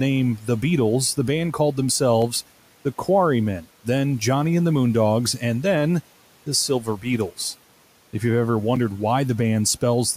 name The Beatles, the band called themselves The Quarrymen, then Johnny and the Moondogs, and then The Silver Beatles. If you've ever wondered why the band spells